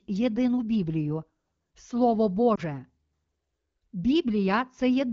єдину Біблію Слово Боже. Біблія це